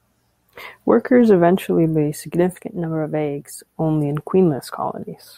Workers eventually lay significant numbers of eggs only in queenless colonies.